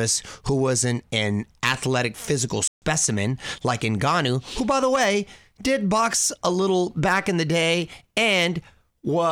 who wasn't an, athletic physical specimen like Ngannou, who, by the way, did box a little back in the day and –